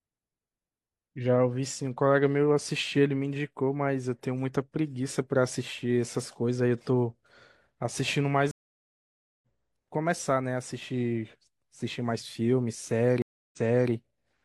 Já ouvi sim, um colega meu assistiu, ele me indicou, mas eu tenho muita preguiça pra assistir essas coisas aí. Eu tô assistindo mais começar, né? Assistir, assistir mais filme, série.